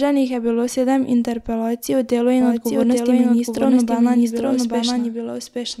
Vloženih je bilo sedem interpelacij o delu in odgovornosti ministrov, nobena ni bila uspešna.